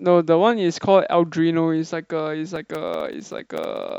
no the one is call Arduino it's like a it's like a it's like a